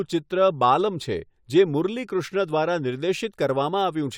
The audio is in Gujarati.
ચલચિત્ર 'બાલમ' છે, જે મુરલીકૃષ્ણ દ્વારા નિર્દેશિત કરવામાં આવ્યું